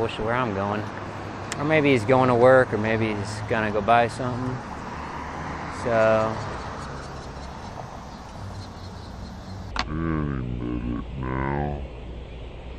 which is where I'm going. Or maybe he's going to work, or maybe he's gonna go buy something. So, any minute now.